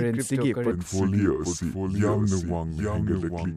ꯀ꯭ꯔꯤꯞꯇꯣꯀꯔꯦꯟꯁꯤꯒꯤ portfolio ꯑꯁꯤ ꯌꯥꯝꯅ ꯋꯥꯡꯅ ꯍꯦꯟꯒꯠꯂꯛꯂꯤ